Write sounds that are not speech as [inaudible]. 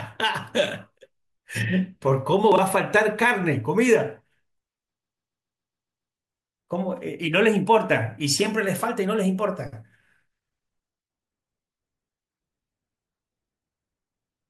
[laughs] Por cómo va a faltar carne, comida. ¿Cómo? Eh, Y no les importa, y siempre les falta y no les importa.